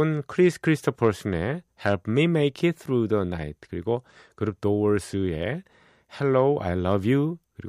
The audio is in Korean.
곡은 크리스 크리스토퍼슨의 Help Me Make It Through the Night 그리고 그룹 도월스의 Hello, I Love You 그리고